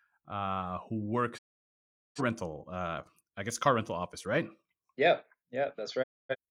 uh, who works rental, uh, I guess, car rental office, right? Yeah, yeah, that's right.